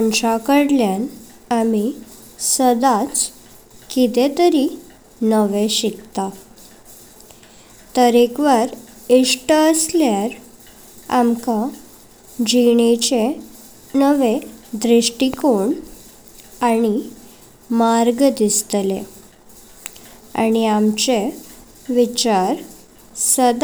माणसाकडल्यां आमी सदाच किदे तरी नवे शिकता। तारकवार इष्ट असल्यार आमका जिणेचे नवे दृष्टिकोन आनी मार्ग दिसतले आनी आमचे विचार